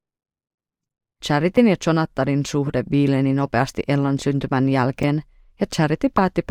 Charityn ja Jonathanin suhde viileni nopeasti Ellan syntymän jälkeen – ja Charity päätti